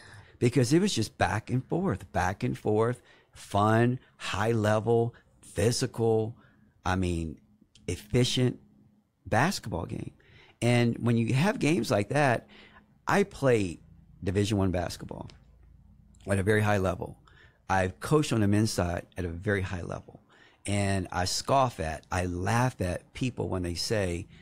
because it was just back and forth, back and forth, fun, high level, physical, I mean, efficient basketball game. And when you have games like that, I play Division 1 basketball at a very high level. I've coached on the men's side at a very high level. And I scoff at, I laugh at people when they say